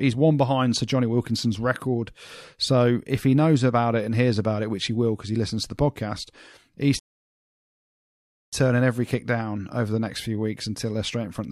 He's one behind Sir Johnny Wilkinson's record. So if he knows about it and hears about it, which he will because he listens to the podcast, he's turning every kick down over the next few weeks until they're straight in front of